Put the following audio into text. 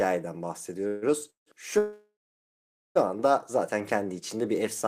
hikayeden bahsediyoruz. Şu anda zaten kendi içinde bir